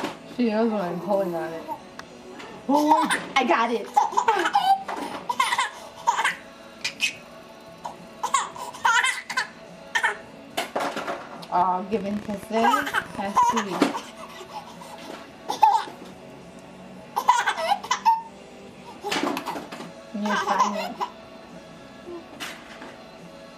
She knows when I'm pulling on it. Oh, I got it. Aw, oh, giving kisses. That's sweet. Do